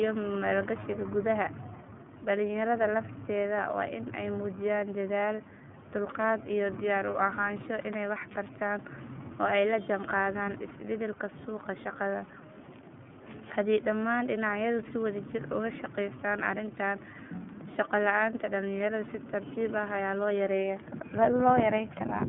maalgashiga gudaha. Dhalinyarada lafteeda waa in ay muujiyaan dadaal, dulqaad iyo diyaar u ahaansho inay wax bartaan oo ay la jaan qaadaan isbeddelka suuqa shaqada. Haddii dhammaan dhinacyadu si wadajir ah uga shaqeeyaan arrintan, shaqo la’aanta dhalinyarada si tartiib ah ayaa loo yareyn karaa.